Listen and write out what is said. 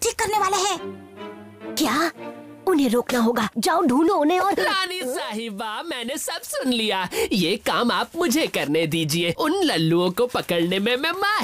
ठीक करने वाले हैं क्या उन्हें रोकना होगा जाओ ढूंढो उन्हें और रानी साहिबा मैंने सब सुन लिया ये काम आप मुझे करने दीजिए उन लल्लुओं को पकड़ने में मैं माहिर